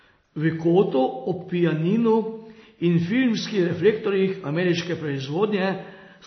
V kotu ob pianinu in filmskih reflektorjih ameriške proizvodnje